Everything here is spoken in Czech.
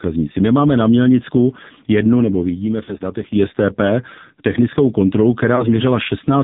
zákazníci. My máme na Mělnicku jednu, nebo vidíme v datech ISTP, technickou kontrolu, která změřila 16